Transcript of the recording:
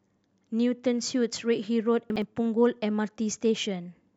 Newton Suites Redhill Road and Punggol M R T Station